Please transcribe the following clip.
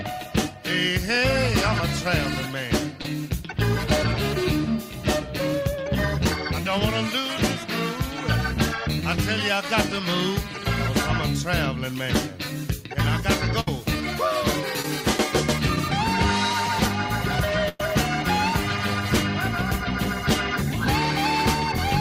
Hey, hey, I'm a traveling man. I don't wanna lose tell you I got to move, cause I'm a traveling man, and I got to go.